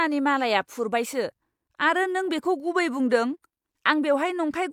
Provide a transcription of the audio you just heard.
मालाया फुरबायसो आरो नों बेखौ गुबै बुंदों? आं बेवहाय नंखाय